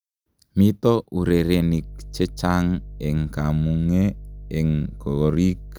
Mito urerenik che chang eng kamung'e eng koriik.